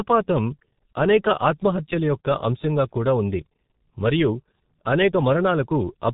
జలపాతం అనేక ఆత్మహత్యల యొక్క అంశంగా కూడా ఉంది మరియు అనేక మరణాలకు